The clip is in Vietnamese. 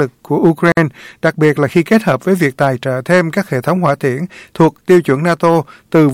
lực của Ukraine, đặc biệt là khi kết hợp với việc tài trợ thêm các hệ thống hỏa tiễn thuộc tiêu chuẩn NATO từ